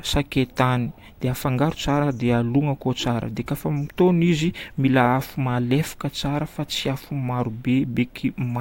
sakaitany. Dia afangaro tsara dia alogna akao tsara. Dia kafa mitono izy, mila afo malefaka tsara fa tsy afo maarobe beky